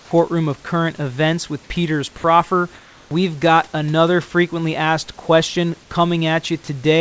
courtroom of current events with Peter's proffer. We've got another frequently asked question coming at you today.